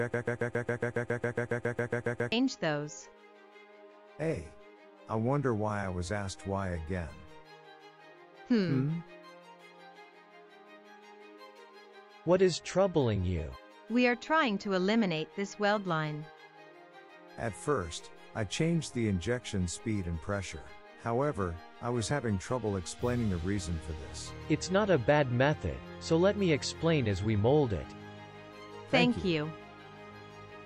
injection change those? A. I wonder why I was asked why again. Hmm. hmm. What is troubling you? We are trying to eliminate this weld line. At first, I changed the injection speed and pressure. However, I was having trouble explaining the reason for this. It's not a bad method, so let me explain as we mold it. Thank, Thank you. you.